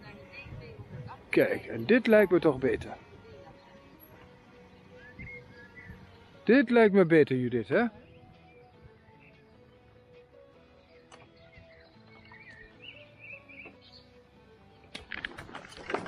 Kijk, en dit lijkt me toch beter. Dit lijkt me beter, Judith, hè?